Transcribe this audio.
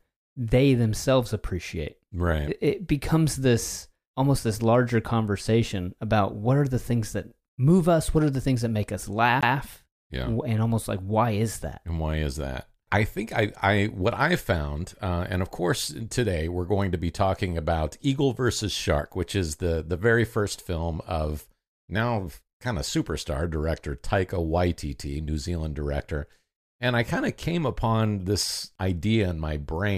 they themselves appreciate. Right. It becomes this almost this larger conversation about what are the things that move us, what are the things that make us laugh, yeah. and almost like why is that? And why is that? I think I, I what I found, uh, and of course today we're going to be talking about Eagle versus Shark, which is the the very first film of now kind of superstar director Taika Waititi, New Zealand director, and I kind of came upon this idea in my brain.